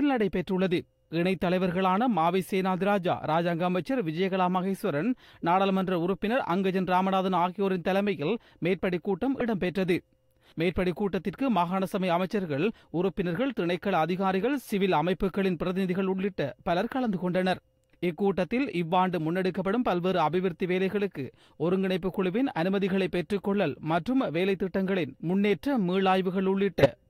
நடைபெற்றுள்ளது இணைத் தலைவர்களான மாவை சேனாதி ராஜா ராஜாங்க அமைச்சர் விஜயகலா மகேஸ்வரன் நாடாளுமன்ற உறுப்பினர் அங்கஜன் ராமநாதன் ஆகியோரின் தலைமையில் மேற்படி கூட்டம் இடம்பெற்றது மேற்படி கூட்டத்திற்கு மாகாண சபை அமைச்சர்கள் உறுப்பினர்கள் திணைக்கள அதிகாரிகள் சிவில் அமைப்புகளின் பிரதிநிதிகள் உள்ளிட்ட பலர் கலந்து கொண்டனர் இக்கூட்டத்தில் இவ்வாண்டு முன்னெடுக்கப்படும் பல்வேறு அபிவிருத்தி வேலைகளுக்கு ஒருங்கிணைப்பு குழுவின் அனுமதிகளை பெற்றுக்கொள்ளல் மற்றும் வேலை திட்டங்களின் முன்னேற்ற மீளாய்வுகள் உள்ளிட்ட